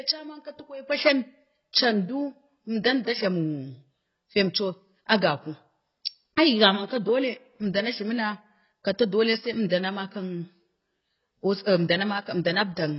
caman ata kwayan pajlon candu, əmdan, əmdan jlama feem co a gaku, ii gaman ka dole əmdana jlamina kato dole sai əmdane makak was, əmda, əamdmap ɗan,